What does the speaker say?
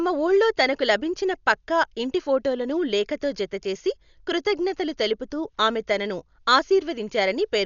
తమ ఊళ్లో తనకు లభించిన పక్కా ఇంటి ఫొటోలను లేఖతో జతచేసి, కృతజ్ఞతలు తెలుపుతూ ఆమె తనను ఆశీర్వదించారని